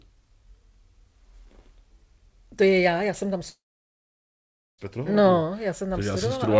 To je já, já jsem tam Petrohradu? No, já jsem tam Takže studovala. Já jsem studoval